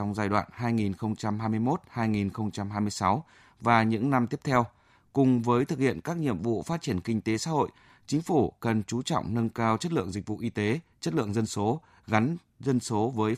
trong giai đoạn 2021-2026 và những năm tiếp theo, cùng với thực hiện các nhiệm vụ phát triển kinh tế xã hội, chính phủ cần chú trọng nâng cao chất lượng dịch vụ y tế, chất lượng dân số, gắn dân số với